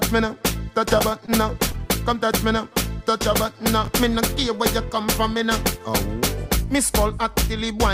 me now, touch a button now. Come touch me now, touch a button now. Me no care where you come from, me now. Oh. Me skull at till boil